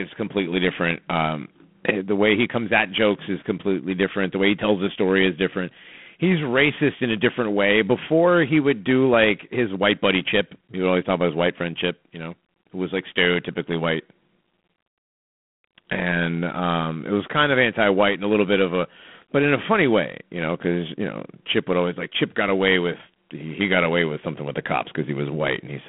is completely different. Um, Eh, the way he comes at jokes is completely different. The way he tells the story is different. He's racist in a different way. Before he would do like his white buddy Chip. He would always talk about his white friend Chip, you know, who was like stereotypically white. And um, it was kind of anti-white and a little bit of a, but in a funny way, you know, because you know Chip would always like Chip got away with he, he got away with something with the cops because he was white, and he